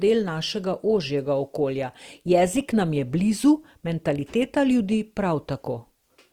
del našega ožjega okolja, jezik nam je blizu, mentaliteta ljudi prav tako.